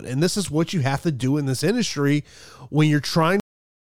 And this is what you have to do in this industry when you're trying